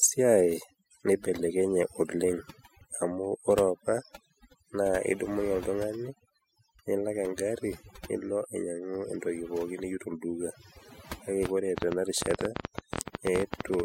siaai neibelekenye oleng, amuu kore apa naa idumunye oltungani nilak egarri nilo ainyang'u entoki pooki niyieu tolduka, kake kore tena rishata eetuo